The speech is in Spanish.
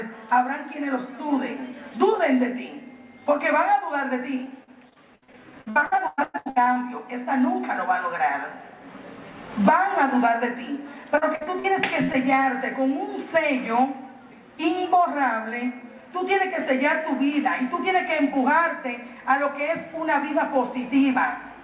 habrán quienes los duden, duden de ti, porque van a dudar de ti, van a dudar de tu cambio, esta nunca lo va a lograr, van a dudar de ti, pero que tú tienes que sellarte con un sello imborrable, tú tienes que sellar tu vida y tú tienes que empujarte a lo que es una vida positiva